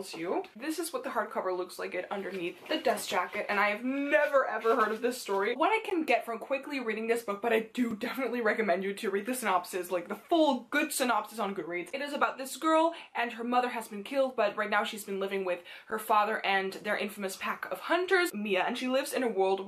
you. This is what the hardcover looks like it underneath the dust jacket and I have never ever heard of this story. What I can get from quickly reading this book, but I do definitely recommend you to read the synopsis, like the full good synopsis on Goodreads. It is about this girl and her mother has been killed, but right now she's been living with her father and their infamous pack of hunters, Mia, and she lives in a world